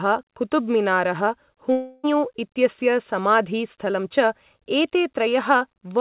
कुतुबमीनारः, हुमायुँ इत्यस्य समाधि स्थलं च, एते त्रयः